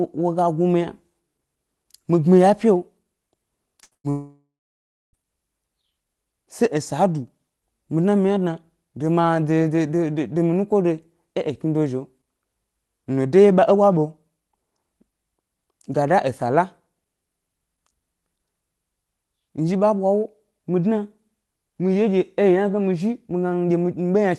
gu i yna, mi gbmiya e pyio mi se esa a du, mi dna mi na lo dna de de de de mi nukodoyi é ekni dozhi lo, mi de wye ɓa é bwa ɓe, ga da esa la, mizhi ɓa bwa wo mi dna mi dye dye é yi yna ge m, mi zhi mi gna n dye mi ɓe yna